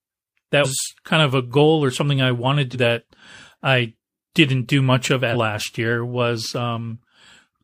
that was kind of a goal or something I wanted that I didn't do much of at last year was um,